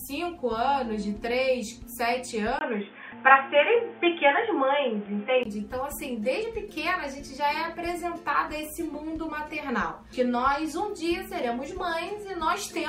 5 anos, de 3, 7 anos, para ser serem pequenas mães, entende? Então, assim, desde pequena a gente já é apresentada a esse mundo maternal. Que nós um dia seremos mães e nós temos